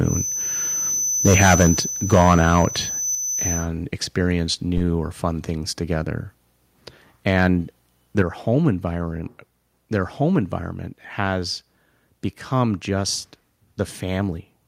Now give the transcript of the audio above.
they haven't gone out and experienced new or fun things together. And their home environment their home environment has become just the family